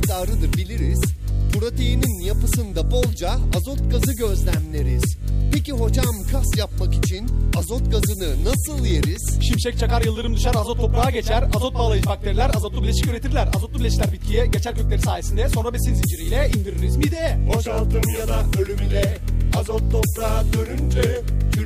miktarıdır biliriz Proteinin yapısında bolca azot gazı gözlemleriz. Peki hocam kas yapmak için azot gazını nasıl yeriz? Şimşek çakar, yıldırım düşer, azot toprağa geçer. Azot bağlayıcı bakteriler azotlu bileşik üretirler. Azotlu bileşikler bitkiye geçer kökleri sayesinde sonra besin zinciriyle indiririz mide. Boşaltım ya da ölüm ile azot toprağa dönünce